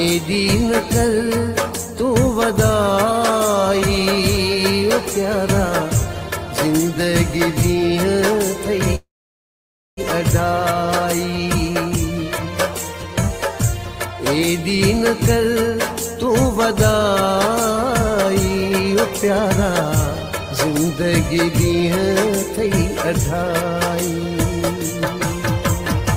ए दीन कल तू वदाई ओ प्यारा जिंदगी दीन थई अदाई ए दीन कल तू वदाई ओ प्यारा जिंदगी दीन थई अदाई